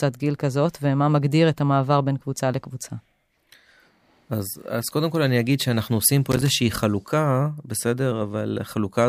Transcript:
גיל כזאת, ומה מגדיר את המעבר בין קבוצה לקבוצה. אז, אז קודם כל אני אגיד שאנחנו עושים פה איזושהי חלוקה, בסדר? אבל החלוקה